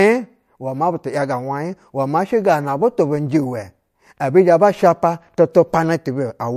uwɛ ma butu yaga wanyi uwɛ ma kede butu njɛ wɛ ɛbi zhɛ ba shapa tutu pana ti bɛ-o